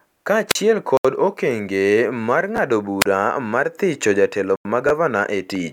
kaachiel kod okenge mar ng’ado bura mar thich jotelo ma gavana e tich.